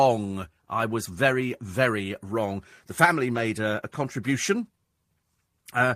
wrong. I was very, very wrong. The family made a, a contribution. Uh,